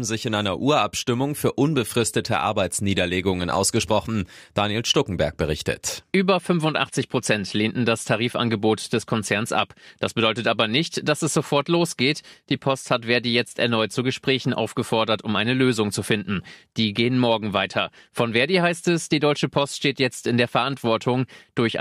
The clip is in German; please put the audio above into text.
sich in einer Urabstimmung für unbefristete Arbeitsniederlegungen ausgesprochen. Daniel Stuckenberg berichtet. Über 85 Prozent lehnten das Tarifangebot des Konzerns ab. Das bedeutet aber nicht, dass es sofort losgeht. Die Post hat Verdi jetzt erneut zu Gesprächen aufgefordert, um eine Lösung zu finden. Die gehen morgen weiter. Von Verdi heißt es, die Deutsche Post steht jetzt in der Verantwortung, durch